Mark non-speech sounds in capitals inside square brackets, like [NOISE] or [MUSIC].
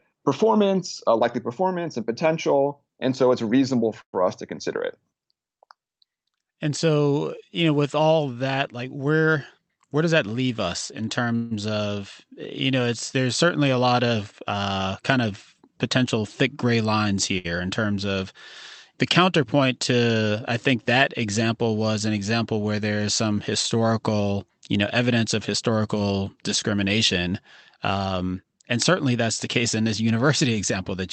performance, uh, likely performance and potential. And so it's reasonable for us to consider it. And so, you know, with all that, like where where does that leave us in terms of you know, it's there's certainly a lot of uh, kind of potential thick gray lines here in terms of the counterpoint to I think that example was an example where there is some historical, you know, evidence of historical discrimination. Um, and certainly that's the case in this [LAUGHS] university example that